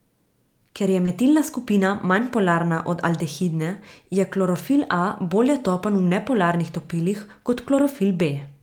Ker je metilna skupina manj polarna od aldehidne, je klorofil a bolje topen v nepolarnih topilih kot klorofil b.